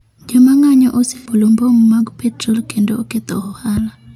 Joma ng’anjo osebolo bom mag petrol kendo oketho ohala.